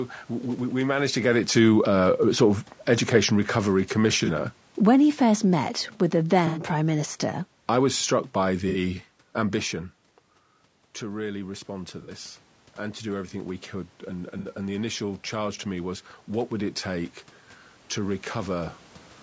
we, we, managed to get it to uh, sort of Education Recovery Commissioner. When he first met with the then Prime Minister, I was struck by the ambition to really respond to this and to do everything we could. And, and, and the initial charge to me was what would it take to recover